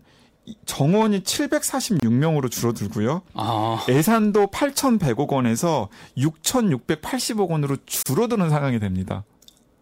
정원이 746명으로 줄어들고요. 아. 예산도 8,100억 원에서 6,680억 원으로 줄어드는 상황이 됩니다.